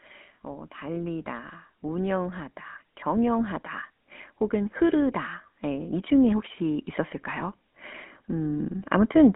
어, 달리다, 운영하다, 경영하다, 혹은 흐르다. 예, 이 중에 혹시 있었을까요? 음, 아무튼